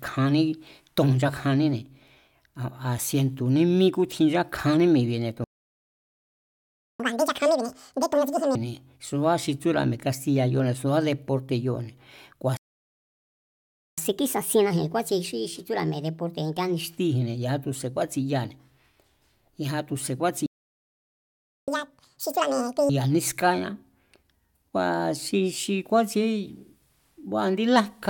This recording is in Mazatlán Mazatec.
nchakjanní to̱n nchakjaníne̱, a sientu̱ ní mí kútjin nchakjaní mi̱e̱bi̱ne̱ tu̱nga a̱ndé nchakjan míébine̱, a̱ndé to̱n nchatsíkíjien mi̱e̱ne̱ subá xi tsúra̱ mi̱e̱ kastiya̱ kione̱ suba deporte̱ kione̱. Ku̱a̱sin kísasiennaji̱n kúátsie xí, xi tsúra̱ mi̱e̱ deporte̱ nga ni̱xtiji̱nne̱ ya̱a tu̱se̱ kúátsi̱yane̱, ya̱a tu̱se̱ kúátsi̱ya xi tsúra̱ mi̱e̱ i̱kiee ya̱ nískáñá kua̱ xi, xi kúátsiee ngua indí lájka